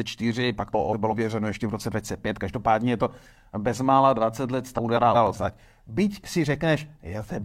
2004, pak to bylo ověřeno ještě v roce 2005, každopádně je to bezmála 20 let stará událost. Byť si řekneš, je to